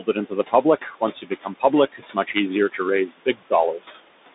into the public. Once you become public, it's much easier to raise big dollars.